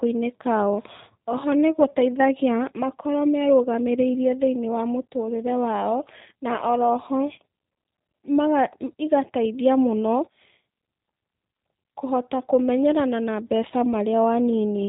kao, oho nĩgũteithagia, makorwo merũgamĩrĩire thĩiniĩ wa mũtũrĩre wao, na oro ho, igateithia mũno, kũhota kũmenyerana na mbeca marĩ o anini,